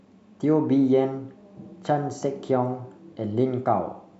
Teo Bee Yen Chan Sek Keong and Lin Gao